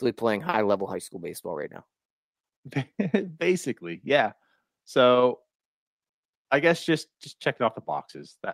playing high level high school baseball right now. basically, yeah. So I guess just just checking off the boxes. That